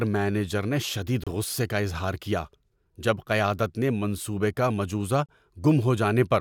manager نے شدید غصے کا اظہار کیا جب قیادت نے منصوبے کا مجوزہ گم ہو جانے پر